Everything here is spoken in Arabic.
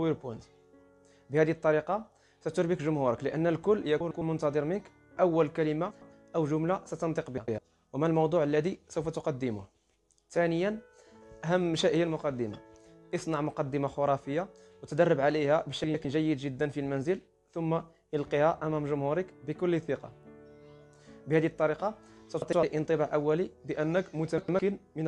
والبويربوينت بهذه الطريقة ستربك جمهورك لأن الكل يكون منتظر منك أول كلمة أو جملة ستنطق بها وما الموضوع الذي سوف تقدمه ثانيا أهم شيء هي المقدمة اصنع مقدمة خرافية وتدرب عليها بشكل جيد جدا في المنزل ثم القها أمام جمهورك بكل ثقة بهذه الطريقة ستعطي انطباع أولي بأنك متمكن من